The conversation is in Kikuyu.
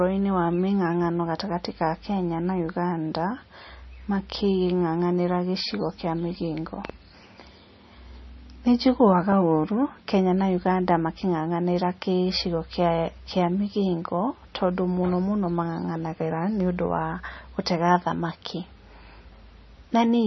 ũhoro-inĩ wa mĩng'ang'ano gatagatĩ ka Kenya na Ũganda makĩng'ang'anĩra gĩcigo kĩa Migingo? Nĩ njiguaga ũru Kenya na Uganda makĩng'ang'anĩra gĩcigo kĩa Migingo tondũ mũno mũno mang'ang'anagĩra nĩ ũndũ wa gũtega thamaki, na